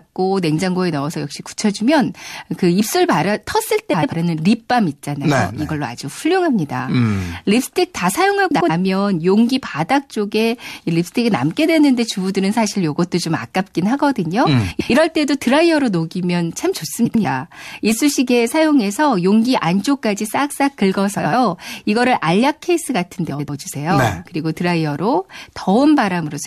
닫고 냉장고에 넣어서 역시 굳혀주면 그 입술 바르, 텄을 때 바르는 립밤 있잖아요. 네, 네. 이걸로 아주 훌륭합니다. 음. 립 립스틱 다 사용하고 나면 용기 바닥 쪽에 립스틱이 남게 되는데 주부들은 사실 이것도 좀 아깝긴 하거든요. 음. 이럴 때도 드라이어로 녹이면 참 좋습니다. 이쑤시개 사용해서 용기 안쪽까지 싹싹 긁어서요. 이거를 알약 케이스 같은 데 넣어주세요. 네. 그리고 드라이어로 더운 바람으로